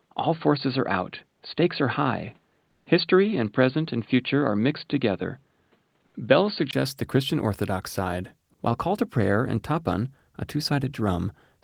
All forces are out, stakes are high. History and present and future are mixed together. Bell suggests the Christian Orthodox side, while Call to Prayer and Tapan, a two sided drum,